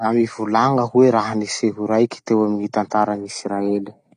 Mba mivolagna hoe raha-niseho raiky teo amy gny tantaran'Israely?